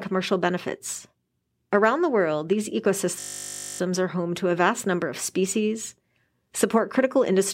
commercial benefits. Around the world, these ecosystems are home to a vast number of species, support critical